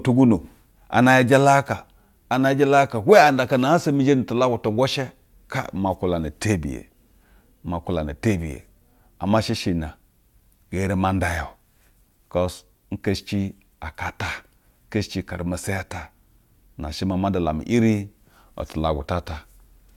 tugono, ana hi jalaka, nana hi jalaka hwee and aka na a hansa mi zhe natulagwu tu ngwushe kaye ima nkwulana tebiye ima nkwu lana tebiye. Ama she shɛ iyi na ngee eri ma da yao. Kos nkeshici aka ata. Sher maa iwewe